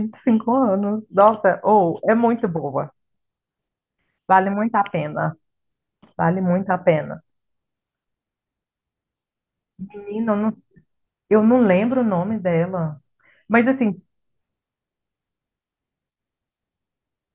25 anos. Nossa, ou é muito boa. Vale muito a pena. Vale muito a pena. Menina, eu não, eu não lembro o nome dela. Mas assim,